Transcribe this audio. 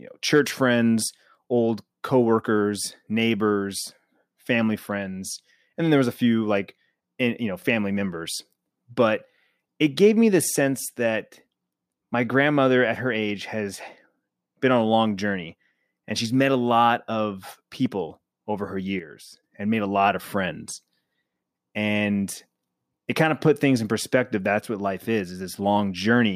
know, church friends, old coworkers, neighbors, family friends, and then there was a few like you know family members but it gave me the sense that my grandmother at her age has been on a long journey and she's met a lot of people over her years and made a lot of friends and it kind of put things in perspective that's what life is is this long journey